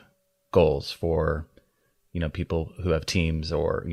goals for you know people who have teams or you